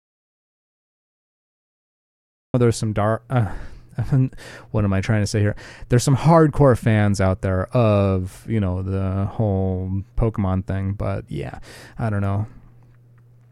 what's there's some dark. Uh, what am I trying to say here? There's some hardcore fans out there of you know the whole Pokemon thing, but yeah, I don't know.